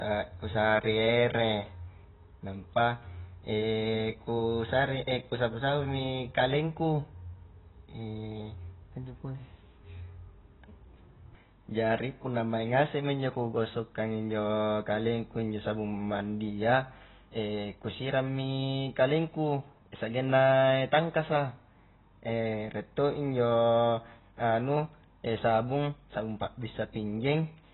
kusa-kusarei ere, nampa kuasare kusapu-sapumi kalengku, apa injo pole, jari punna maing ngasemi injo ku gosokkan injo kalengku injo sabung mandia, kusirammi kalengku, sakgengna tangkasa, rie to injo anu sabung, sabung pa bissa pinjeng